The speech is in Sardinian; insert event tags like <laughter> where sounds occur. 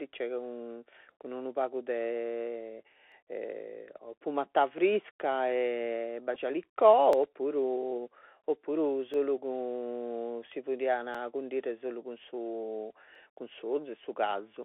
cun cun unu pagu de <hesitation> o pumatta frisca e bajalicò, o puru o puru solu cun si podian cundire, solu cun su cun s'ozu e su casu